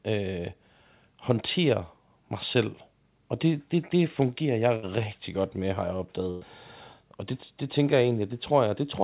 øh, håndtere mig selv. Og det, det, det fungerer jeg rigtig godt med, har jeg opdaget. Og det, det tænker jeg egentlig, det tror jeg, det tror